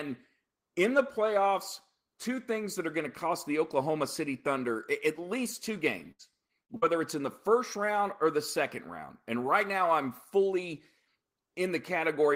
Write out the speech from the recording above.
in the playoffs, two things that are going to cost the Oklahoma City Thunder at least two games, whether it's in the first round or the second round. And right now, I'm fully in the category